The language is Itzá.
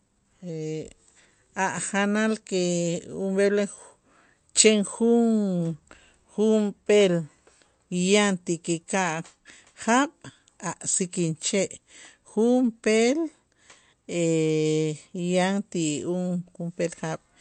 A' janal que ub'el chen jun- junp'eel yan ti ki ka' jaab' a' sikinche' junp'eel yan ti u junp'eel jaab'